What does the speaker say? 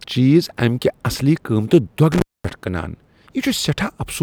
چیز امہ کہِ اصلی قیمتہٕ دۄگنس کٕنان۔ یہ چھٗ سیٹھاہ